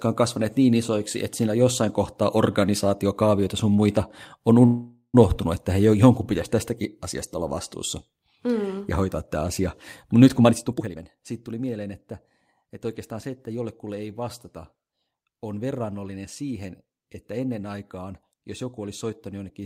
on kasvaneet niin isoiksi, että siinä jossain kohtaa organisaatiokaavioita sun muita on unohtunut, että he jonkun pitäisi tästäkin asiasta olla vastuussa mm. ja hoitaa tämä asia. Mutta nyt kun mainitsit tuon puhelimen, siitä tuli mieleen, että, että oikeastaan se, että jollekulle ei vastata, on verrannollinen siihen, että ennen aikaan, jos joku olisi soittanut jonnekin